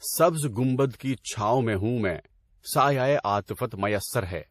سبز گنبد کی چھاؤں میں ہوں میں، سایۂ عاطفت میسّر ہے۔